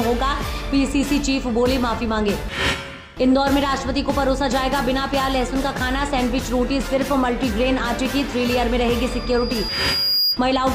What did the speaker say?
होगा PCC chief बोले माफी मांगे इंदौर में राष्ट्रपति को परोसा जाएगा बिना प्याज लहसुन का खाना सैंडविच रोटी सिर्फ मल्टीग्रेन आटे की थ्री लेयर में रहेगी सिक्योरिटी महिलाओं